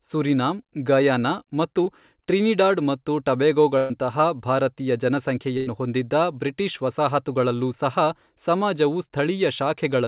Suriname, Guyana, ಮತ್ತು Trinidad ಮತ್ತು ಟಬೇಗೊಗಳಂತಹ ಭಾರತೀಯ ಜನಸಂಖ್ಯೆಯನ್ನು ಹೊಂದಿದ್ದ ಬ್ರಿಟಿಷ್ ವಸಾಹತುಗಳಲ್ಲೂ ಸಹ ಸಮಾಜವು ಸ್ಥಳೀಯ ಶಾಖೆಗಳನ್ನು